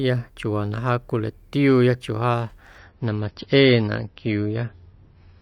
chiuuwaa na jaa cwilatiuuya chiuu jaa na machꞌeenaꞌ nquiuuya